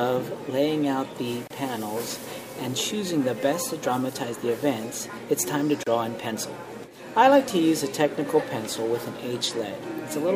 of laying out the panels and choosing the best to dramatize the events, it's time to draw in pencil. I like to use a technical pencil with an H lead. It's a little